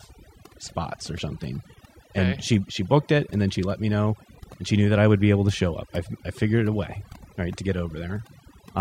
spots or something, okay. and she she booked it, and then she let me know, and she knew that I would be able to show up. I, figured figured a way, right, to get over there.